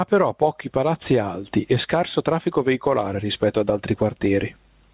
però pochi palazzi alti e scarso traffico veicolare rispetto ad altri quartieri.